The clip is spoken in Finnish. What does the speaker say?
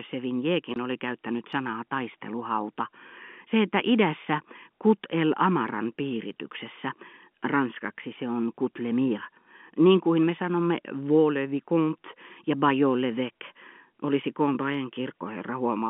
Sevignékin oli käyttänyt sanaa taisteluhauta. Se, että idässä Kut el Amaran piirityksessä, ranskaksi se on Kut le Mir, niin kuin me sanomme Vaux le Vicomte ja le Vec, olisi Combaen kirkkoherra